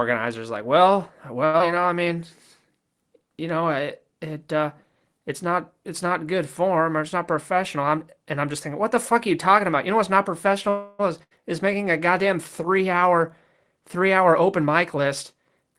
organizer's like well well you know i mean you know it it uh it's not it's not good form or it's not professional i'm and i'm just thinking what the fuck are you talking about you know what's not professional is is making a goddamn three hour three hour open mic list